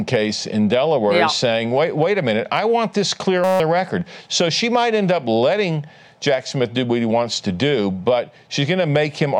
case in Delaware, yeah. saying, "Wait, wait a minute, I want this clear the record." So she might end up letting Jack Smith do what he wants to do, but she's going to make him